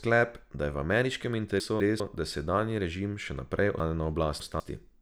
sklep, da je v ameriškem interesu, da sedanji režim še naprej ostane na oblasti.